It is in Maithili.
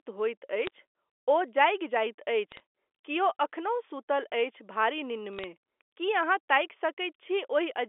होइत अछि, ओ जागि जाइत अछि, केओ एखनहुँ सुतल अछि भारी निन्नमे, की अहाँ ताकि सकैत छी ओहि